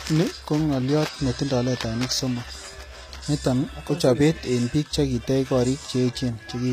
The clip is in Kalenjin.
Ni ko ng'olyot netindoi letainik somok, Niton ko chobet en bik chekitech gorik che echen